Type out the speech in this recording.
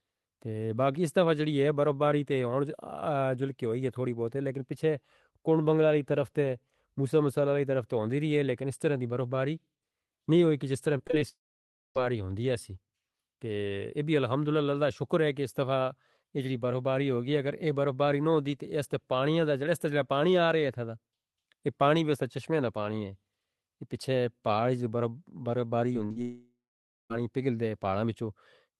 باقی سارا جڑی ہے برفباری تے ہور جڑکے ہوئی ہے تھوڑی بہت ہے لیکن پچھے کنڈ بنگلہ دی طرف تے موسیٰ مسلح دی طرف توں آندی رہی ہے لیکن اس طرح دی برفباری نہیں ہوئی کہ جس طرح پہلے برفباری ہوندی ہے سی کہ ای بھی الحمدللہ شکر ہے کہ اس دفعہ جڑی برفباری ہو گئی۔ اگر ای برفباری نہ ہندی تے اس دفعہ پانی آ رہے اتھا دا ای پانی بھی اس چشمی دا پانی ہے۔ پچھے پہاڑ جڑی برفباری ہوندی پانی پگل دے پہاڑاں وچوں